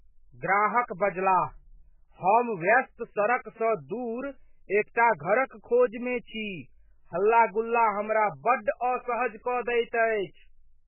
ग्राहकबजलाह, "हम व्यस्त सड़कसँ दूर एकटा घरक खोजमे छी, हल्ला गुल्ला हमरा बड्ड असहज कऽ दैत अछि।"